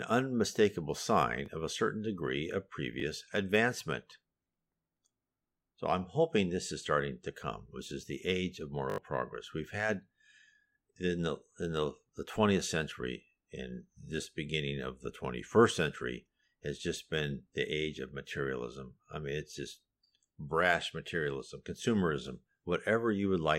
unmistakable sign of a certain degree of previous advancement. So I'm hoping this is starting to come, which is the age of moral progress. We've had in the in the, the 20th century in this beginning of the 21st century has just been the age of materialism. I mean, it's just brash materialism, consumerism, whatever you would like